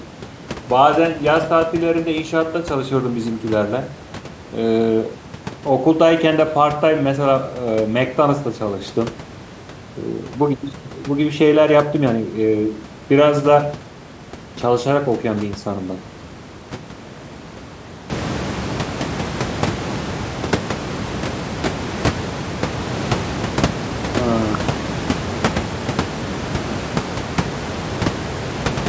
Bazen yaz tatillerinde inşaatta çalışıyordum bizimkilerle. Ee, okuldayken de part-time mesela e, McDonald's'ta çalıştım. Ee, bu gibi, bu gibi şeyler yaptım yani. Ee, biraz da çalışarak okuyan bir insanım ben. Ha,